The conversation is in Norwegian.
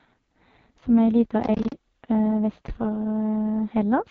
Som er ei lita øy vest for Hellas.